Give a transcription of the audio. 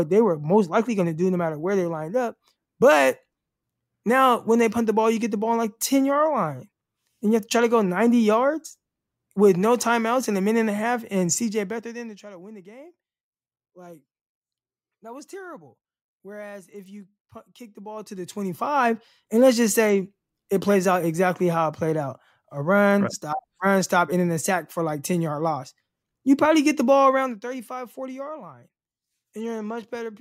what they were most likely going to do no matter where they lined up. But now when they punt the ball, you get the ball on like 10 yard line and you have to try to go 90 yards with no timeouts in a minute and a half and CJ Beathard in to try to win the game, like that was terrible. Whereas if you p- kick the ball to the 25, and let's just say it plays out exactly how it played out a run, right. stop, run, stop, and then a sack for like 10 yard loss, you probably get the ball around the 35, 40 yard line. And you're in a much better